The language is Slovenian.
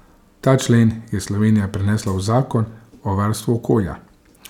Ta člen je Slovenija prenesla v zakon o varstvu okolja.